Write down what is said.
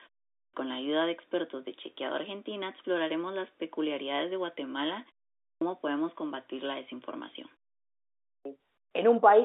con la ayuda de expertos de Chequeado Argentina, exploraremos las peculiaridades de Guatemala y cómo podemos combatir la desinformación. En un país,